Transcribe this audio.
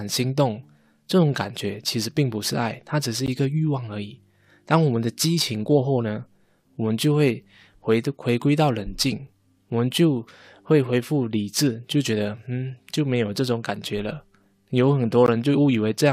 心动这种感觉其实并不是爱，它只是一个欲望而已。当我们的激情过后呢，我们就会回回归到冷静，我们就会恢复理智，就觉得嗯就没有这种感觉了。有很多人就误以为这